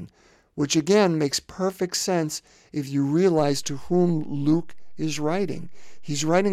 which again makes perfect sense if you realize to whom Luke is writing. He's writing